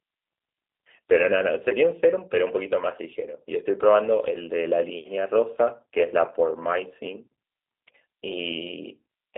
Pero no, no, sería un serum, pero un poquito más ligero. Yo estoy probando el de la línea rosa, que es la Pormycin, Y